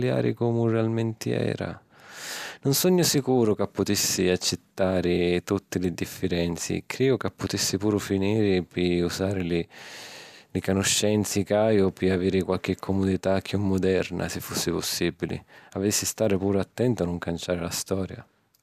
taliari comu realmenti era. Nun sugnu sicuru ca putissi accittari tutti li diffirenzi, criju ca putissi puru finiri pi usari li canuscenzi chi haju pi aviri qualchi cumudità chiù muderna, si fussi pussìbili. Avissi a stari puru attentu a nun canciari la storia...